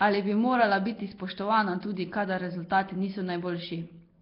Ali bi morala biti spoštovana tudi kadar rezultati niso najboljši?